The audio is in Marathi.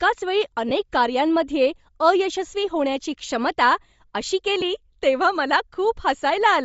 एकाच वेळी अनेक कार्यांमध्ये अयशस्वी होण्याची क्षमता, अशी केली तेव्हा मला खूप हसायला